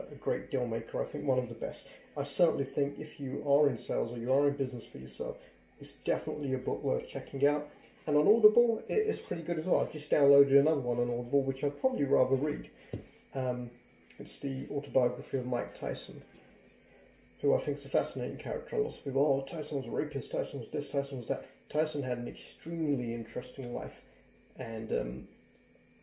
a great deal maker, I think one of the best. I certainly think if you are in sales or you are in business for yourself, it's definitely a book worth checking out. And on Audible, it's pretty good as well. I've just downloaded another one on Audible, which I'd probably rather read. Um, it's the autobiography of Mike Tyson, who I think is a fascinating character. Lots of people, oh, Tyson was a rapist, Tyson was this, Tyson was that. Tyson had an extremely interesting life, and um,